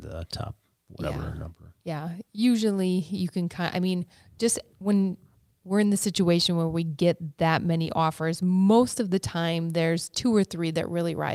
the top whatever yeah. number. Yeah, usually you can kind. Of, I mean, just when we're in the situation where we get that many offers. Most of the time, there's two or three that really rise